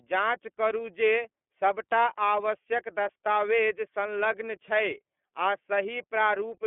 जाँच करू जे सब टा आवश्यक दस्तावेज संलग्न छै आ सही प्रारूपमे